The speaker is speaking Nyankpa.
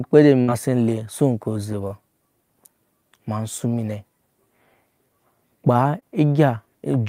mkede ema sin lee su we nku oze ba ema suŋ emi ne kpaa egya ejut